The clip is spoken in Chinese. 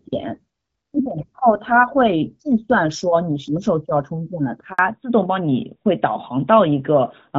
点，B 点之后它会计算说你什么时候需要充电了，它自动帮你会导航到一个